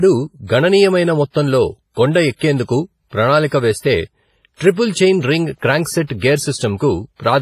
గణనీయమైన మొత్తంలో కొండ ఎక్కేందుకు ప్రణాళిక వేస్తే, triple chain ring crankset gear సిస్టంకు